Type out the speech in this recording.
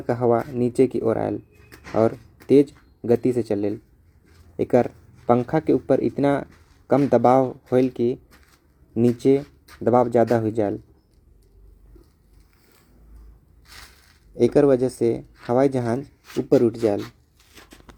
के हवा नीचे के। ओर आइल ओर तेज गती से चले एकर पंखा के ऊपर इतना कम दबाओ। हवेल कि नीचे दबाओ ज्यादा होई जायल। एकर वजह ले हाई जहाज उपर उड़ जायल।